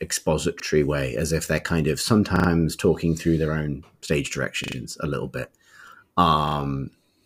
expository way as if they're kind of sometimes talking through their own stage directions a little bit um,